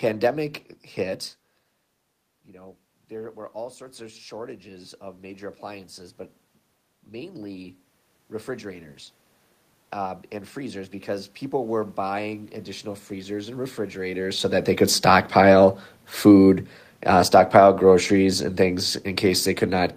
pandemic hit, you know, there were all sorts of shortages of major appliances, but mainly refrigerators uh, and freezers because people were buying additional freezers and refrigerators so that they could stockpile food, uh, stockpile groceries and things in case they could not